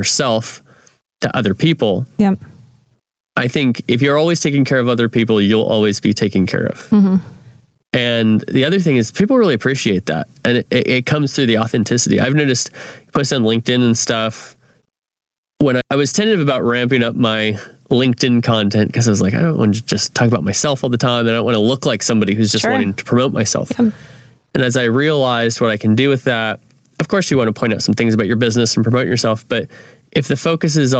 yourself to other people, yep. I think if you're always taking care of other people, you'll always be taken care of. Mm-hmm. And the other thing is, people really appreciate that. And it, it comes through the authenticity. I've noticed posts on LinkedIn and stuff. When I was tentative about ramping up my LinkedIn content because I was like, I don't want to just talk about myself all the time. and I don't want to look like somebody who's just sure. wanting to promote myself. Yeah. And as I realized what I can do with that, of course, you want to point out some things about your business and promote yourself. But if the focus is